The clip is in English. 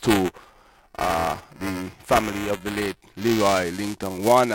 to uh, the family of the late Leroy Tang Wana.